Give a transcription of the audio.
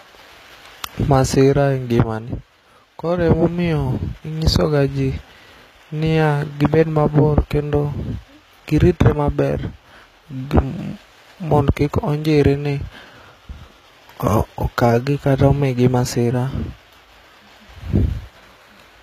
masira e ngimani. Koro emomiyo inyisogaji niya gibed mabor kendo giritre maber gi, mondo kik onjirini okagi kata omigi masira.